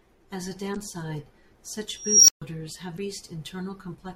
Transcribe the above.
As a downside, such loaders have increased internal